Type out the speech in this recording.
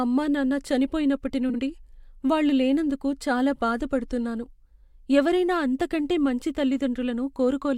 అమ్మానాన్న చనిపోయినప్పటి నుండి వాళ్ళు లేనందుకు చాలా బాధపడుతున్నాను. ఎవరైనా అంతకంటే మంచి తల్లిదండ్రులను కోరుకోలేరు.